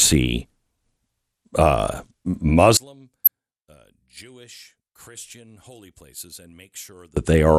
oversee uh, Muslim, uh, Jewish, Christian holy places and make sure that they are